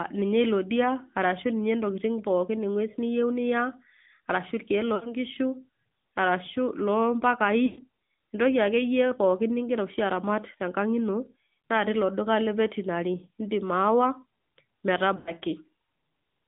ninye ilo dia arashu ninye ntokitin pookin ,engwes niyieu niya arashu irkieek loo nkishu arashu loo mpakai ,entoki akeyie pookin ningira oshi aramat tenkang ino naa tilo duka le veterinary indim awa metabaki.